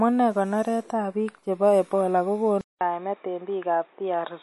Amunee konoret ab bik chebo Ebola kokonu kaimet eng bik ab DRC.